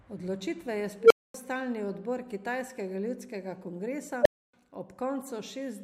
Odločitve je sprejel stalni odbor kitajskega ljudskega kongresa ob koncu